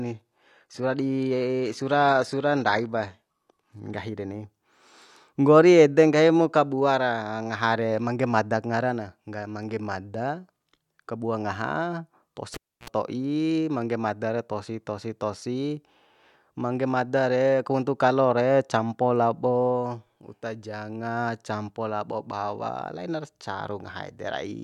ni sura di sura sura ndai pae nggahi reni nggori ede nggahi mu kabua ra ngaha re mangge madak ngara na mangge mada kabua ngaha tosi toto'i mangge mada re tosi tosi tosi mangge mada re kawuntu kalo re campo labo uta janga campo labo bawa lainar caru ngaha ede rai